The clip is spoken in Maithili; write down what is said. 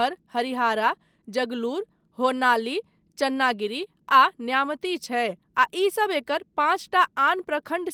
शहर हरिहारा, जगलूर, होन्नाली चन्नागिरी आ न्यामती छै, आ ईसब एकर पाँचटा आन प्रखण्ड